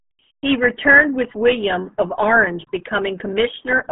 He returned with William of Orange, becoming Commissioner of